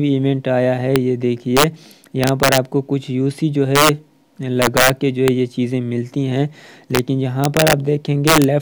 event आया है ये देखिए यहाँ पर आपको कुछ यूसी जो है लगा के जो है ये चीज़ें मिलती हैं लेकिन यहाँ पर आप देखेंगे लेफ़्ट